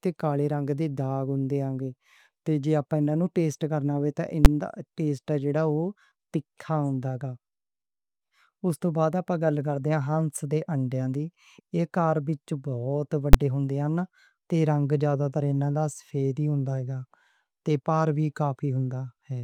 تے کالی رنگ دے داغ ہندے ہن، تے جے آپاں انہاں نوں ٹیسٹ کردے ہاں، ایندا ٹیسٹ جیہڑا او تھوڑا تیکھا ہندا ہے۔ اُس توں بعد گل کردے ہاں ہنس دے انڈیاں دی، اکار وچ بہت وڈے ہندے ہن تے رنگ زیادہ تر انہاں سفید ای ہندا ہے تے پیلا وی کافی ہندا ہے۔